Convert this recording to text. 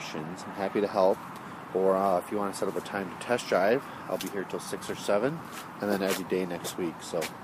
questions, I'm happy to help or uh, if you want to set up a time to test drive, I'll be here till 6 or 7, and then every day next week. So,